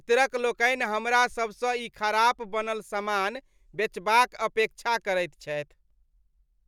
वितरकलोकनि हमरासभसँ ई ख़राब बनल समान बेचबाक अपेक्षा करैत छथि।